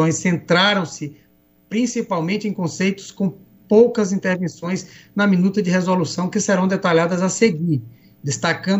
centraram-se principalmente em conceitos com poucas intervenções na minuta de resolução que serão detalhadas a seguir, destacando